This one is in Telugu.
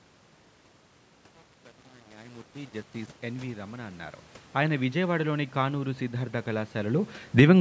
పోషిస్తుందని సుప్రీంకోర్టు ప్రధాన న్యాయమూర్తి జస్టిస్ ఎన్వి రమణ అన్నారు ఆయన విజయవాడలోని కానూరు సిద్ధార్థ కళాశాలలో దివంగత